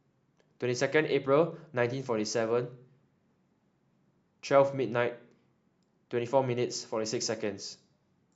twenty second April nineteen forty seven twelve twenty four millions forty six seconds